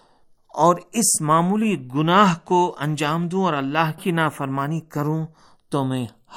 اور اس معمولی گناہ کو انجام دوں اور اللہ کی نافرمانی کروں تو میں